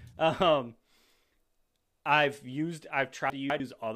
Um, I've used, I've tried to use other